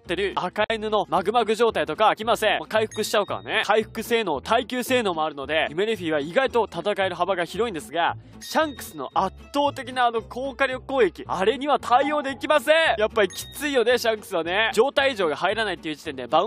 てる赤犬のマグマグ状態とか飽きません、まあ、回復しちゃうからね回復性能耐久性能もあるので夢ルフィは意外と戦える幅が広いんですがシャンクスの圧倒的なあの高火力攻撃あれには対応できませんやっぱりきついよねシャンクスはね状態異常が入らないっていう時点でバ